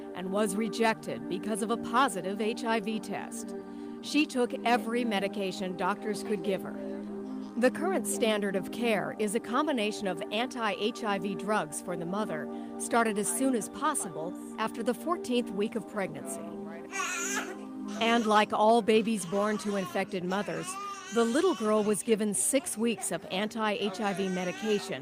and was rejected because of a positive HIV test. She took every medication doctors could give her. The current standard of care is a combination of anti HIV drugs for the mother, started as soon as possible after the 14th week of pregnancy. And like all babies born to infected mothers, the little girl was given six weeks of anti HIV medication